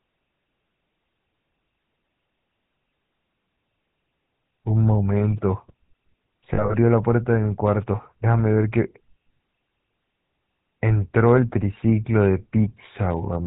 Un momento. Se abrió la puerta de mi cuarto. Déjame ver que entró el triciclo de Pixar,